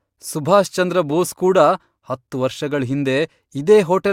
ಸುಭಾಷ್ ಚಂದ್ರ ಬೋಸ್ ಕೂಡ ಹತ್ತ್ ವರ್ಷಗಳ್ ಹಿಂದೆ ಇದೇ